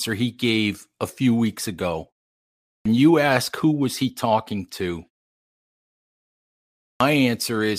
he gave a few weeks ago when you ask who was he talking to my answer is